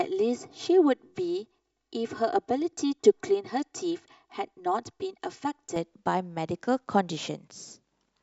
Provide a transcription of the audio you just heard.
at least she would be if her ability to clean her teeth had not been affected by medical conditions